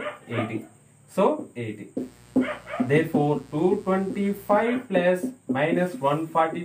eighty so eighty the four two twenty five plus minus one forty